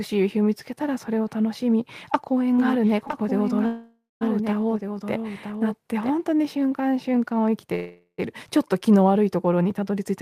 しい夕日を見つけたらそれを楽しみあ公園があるねここで踊ろう歌おうってなって本当に瞬間瞬間を生きているちょっと気の悪いところにたどり着いた